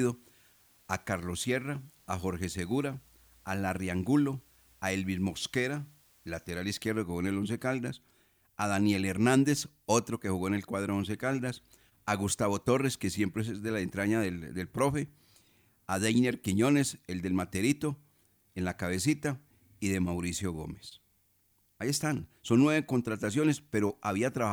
a Carlos Sierra, a Jorge Segura, a Larry Angulo, a Elvis Mosquera, lateral izquierdo que jugó en el Once Caldas, a Daniel Hernández, otro que jugó en el cuadro Once Caldas, a Gustavo Torres, que siempre es de la entraña del, profe, a Deiner Quiñones, el del materito, en la cabecita, y de Mauricio Gómez. Ahí están, son nueve contrataciones, pero había trabajado